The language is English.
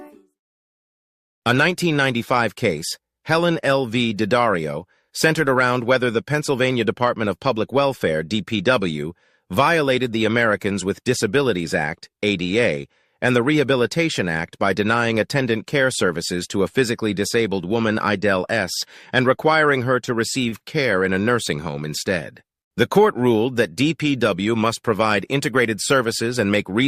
A 1995 case, Helen L.V. DiDario, centered around whether the Pennsylvania Department of Public Welfare, DPW, violated the Americans with Disabilities Act, ADA, and the Rehabilitation Act by denying attendant care services to a physically disabled woman, Idell S., and requiring her to receive care in a nursing home instead. The court ruled that DPW must provide integrated services and make